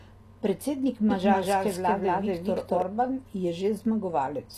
Predsednik madžarske vlade Viktor Orban je že zmagovalec.